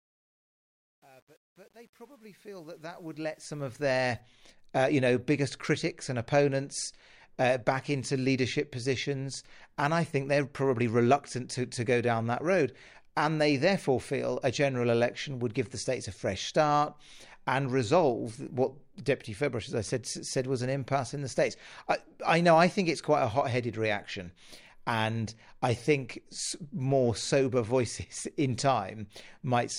uh, but but they probably feel that that would let some of their, uh, you know, biggest critics and opponents uh, back into leadership positions. And I think they're probably reluctant to, to go down that road. And they therefore feel a general election would give the states a fresh start and resolve what Deputy Ferbrache, as I said, said was an impasse in the states. I, I know, I think it's quite a hot headed reaction. And I think more sober voices in time might